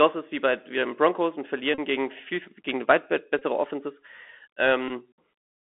Losses wie bei wieder den Broncos und verlieren gegen viel, gegen weit bessere Offenses, ähm,